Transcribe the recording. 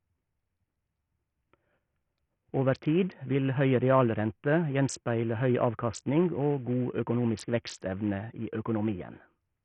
Over tid vil høy realrente gjenspeile høy avkastning og god økonomisk vekstevne i økonomien.